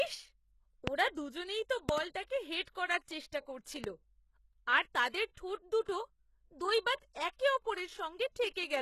ইস্‌! ওরা দুজনেই তো বলটাকে হেড করার চেষ্টা করছিল আর তাদের ঠোঁটদুটো দৈবাৎ একে অপরের সঙ্গে ঠেকে গেল।